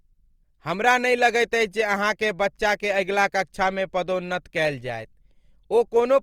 हमरा नहि लगैत अछि जे अहाँक बच्चाकेँ अगिला कक्षामे पदोन्नत कयल जायत। ओ कोनो